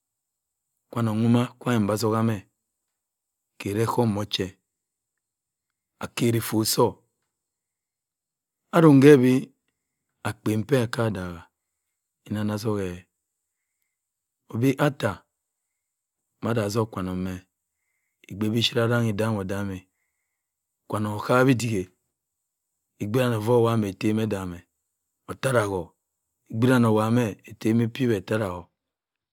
kwa-onongh nwo-ya kwa ada abeme atto-yi meh. kera oso mort chi. akeri ifu soh aronbeh ke-bi akpen peh ka-oh adaghe. pina-attok eh. obi atta. mada-attok ukwa-onong meh. okpei mi-chip sa odam-oh-dam ukwa-onong ukami odiek. ikpei wanne ob ninye eten odemeh. otara-ku. okpei wa ogameh. eten epiwe otara-ku